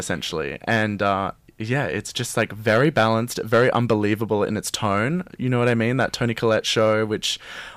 essentially. And, uh, yeah, it's just like very balanced, very unbelievable in its tone. You know what I mean? That Toni Collette show, which